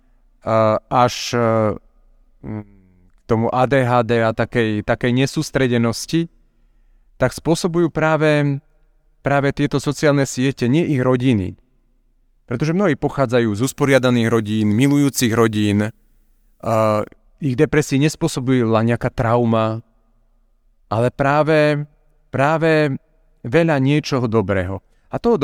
až Mm, k tomu ADHD a takej, takej nesústredenosti, tak spôsobujú práve, práve tieto sociálne siete, nie ich rodiny. Pretože mnohí pochádzajú z usporiadaných rodín, milujúcich rodín, uh, ich depresii nespôsobila nejaká trauma, ale práve, práve veľa niečoho dobrého. A toho